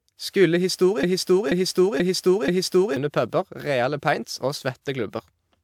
Skulle historiefordøyelsen brune puber, reale pints og svette klubber.